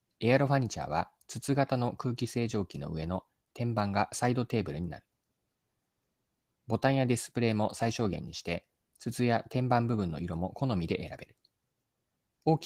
エアロファニチャーは筒型の空気清浄機の上の天板がサイドテーブルになる。ボタンやディスプレイも最小限にして、筒や天板部分の色も好みで選べる。大き